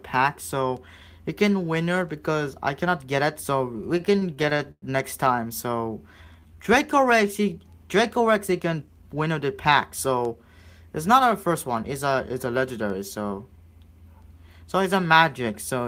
pack, so you can win her because I cannot get it, so we can get it next time. So Dracorex, he, Dracorex, he can win her the pack. So it's not our first one. It's a it's a legendary. So so it's a magic. So it's actually